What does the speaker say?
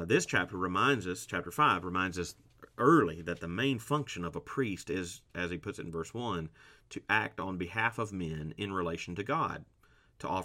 this chapter reminds us, chapter 5 reminds us early that the main function of a priest is, as he puts it in verse 1, to act on behalf of men in relation to God, to offer